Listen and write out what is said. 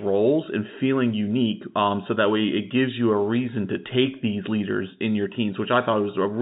roles and feeling unique. Um, so that way it gives you a reason to take these leaders in your teams, which I thought was a